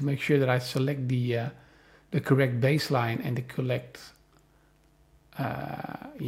to make sure that I select the, uh, the correct baseline and the correct, uh,